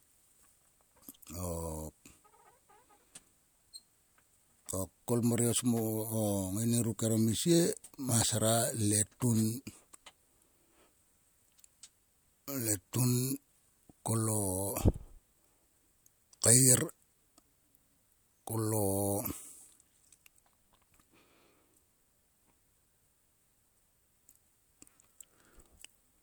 o. okol mor i o ngaining ri kemisie. Masra. Letun. Letun kol o keir kol o.